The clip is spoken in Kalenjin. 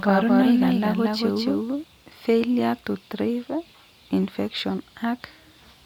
Kabarunaik alak ko cheuu : failure to thrive, infections ag